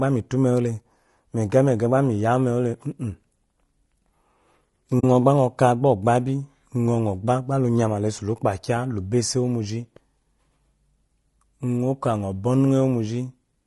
gba meto umewu le uh uh ngɔ gba ɔkah mo gbami ayi gba lunyama laesu uji ungɔ oko ngɔ bwɔ